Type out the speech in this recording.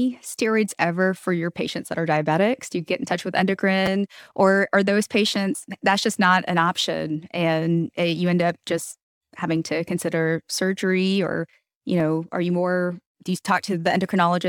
steroids ever for your patients that are diabetics? Do you get in touch with endocrine or are those patients, that's just not an option and eh, you end up just having to consider surgery or, you know, are you more, do you talk to the endocrinologist